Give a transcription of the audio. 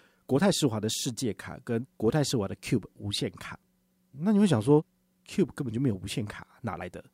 国泰世华的世界卡跟国泰世华的 Cube 无限卡。那你会想说？Cube 根本就没有无限卡，哪来的？